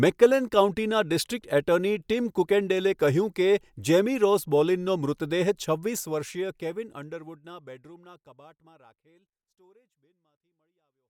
મેકક્લેન કાઉન્ટીના district attorney Tim કુકેન્ડેલે કહ્યું કે, જેમી રોઝ બોલિનનો મૃતદેહ છવ્વીસ વર્ષીય કેવિન અંડરવુડના બેડરૂમના કબાટમાં રાખેલ સ્ટોરેજ બિનમાંથી મળી આવ્યો